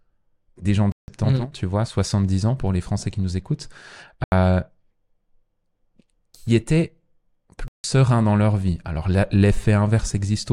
des gens de 70 mm. ans, tu vois, 70 ans pour les Français qui nous écoutent, euh, qui étaient plus sereins dans leur vie. Alors l'effet inverse existe